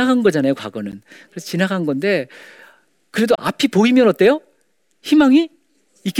지나간 거잖아요, 과거는. 그래서 지나간 건데 그래도 앞이 보이면 어때요? 희망이